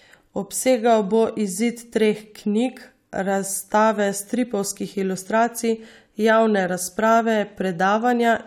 Obsegal bo izid treh knjig, razstave stripovskih ilustracij, javne razprave, predavanja